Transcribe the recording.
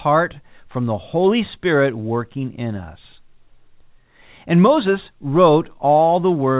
apart from the Holy Spirit working in us. And Moses wrote all the words